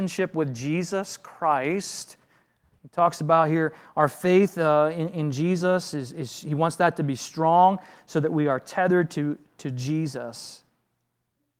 with Jesus Christ, talks about here our faith uh, in, in, Jesus is, is, he wants that to be strong so that we are tethered to, to Jesus.